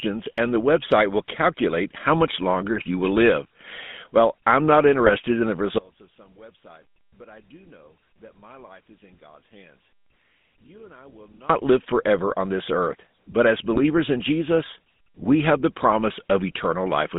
and the website will calculate how much longer you will live. Well, I'm not interested in the results not live forever on this earth, but as believers in Jesus, we have the promise of eternal life